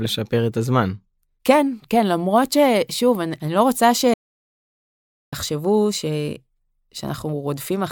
לשפר את הזמן. כן, כן, למרות ששוב, אני, אני לא רוצה ש... שיחשבו ש... שאנחנו רודפים